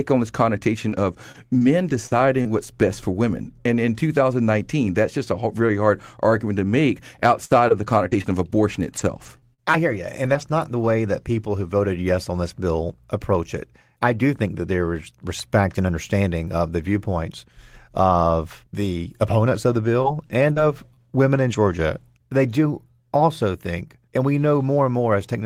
on this connotation of men deciding what's best for women. And in 2019, that's just a really hard argument to make outside of the connotation of abortion itself. I hear you. And that's not the way that people who voted yes on this bill approach it. I do think that there is respect and understanding of the viewpoints of the opponents of the bill and of women in Georgia. They do also think, and we know more and more as